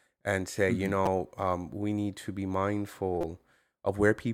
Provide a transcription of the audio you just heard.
and say, mm-hmm. you know, um, we need to be mindful of where